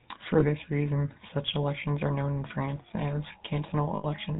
For this reason, such elections are known in France as "cantonal elections".